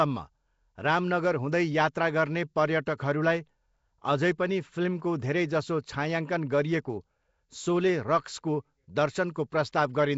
रामनगर हुँदै यात्रा गर्ने पर्यटकहरूलाई अझै पनि फिल्मको धेरैजसो छायाङ्कन गरिएको 'सोले रक्स'को दर्शनको प्रस्ताव